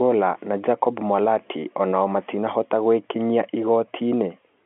Ogola na Jacob Mwalati onao matinahota gwĩkinya igooti-inĩ.